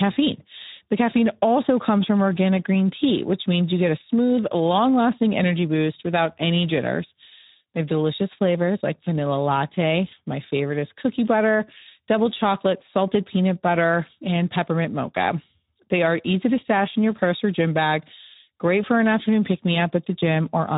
caffeine. The caffeine also comes from organic green tea, which means you get a smooth, long lasting energy boost without any jitters. They have delicious flavors like vanilla latte. My favorite is cookie butter, double chocolate, salted peanut butter, and peppermint mocha. They are easy to stash in your purse or gym bag. Great for an afternoon pick me up at the gym or on